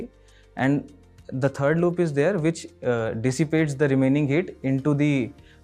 and the third loop is there which uh, dissipates the remaining heat into the